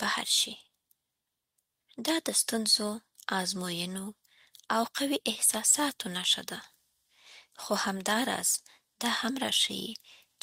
بهر شي. دا د ستونزو، ازموینو او قوي احساساتو نښه ده، خو همداراز دا هم را ښيي